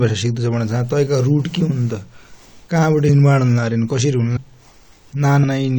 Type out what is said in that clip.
भाषा सिक्दु छ, तैका रुट कि हुन त, कावठे निर्माण हुन्लार्यान, कसेरी हुन्लार्यान, नान नाना यीन